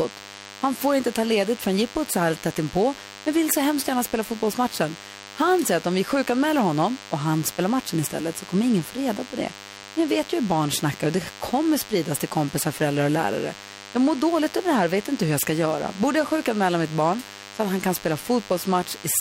Han får inte ta ledigt från jippot så här tätt inpå, men vill så hemskt gärna spela fotbollsmatchen. Han säger att om vi sjukanmäler honom och han spelar matchen istället så kommer ingen få reda på det. Men jag vet ju hur barn snackar och det kommer spridas till kompisar, föräldrar och lärare. Jag mår dåligt över det här och vet inte hur jag ska göra. Borde jag sjukanmäla mitt barn så att han kan spela fotbollsmatch